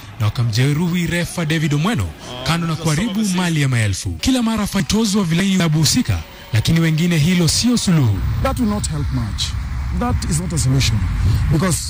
na wakamjeruhi refa David Omweno ah, kando na kuharibu mali ya maelfu. Kila mara faini hutozwa vilabu husika, lakini wengine hilo sio suluhu. That will not help much. That is not a solution because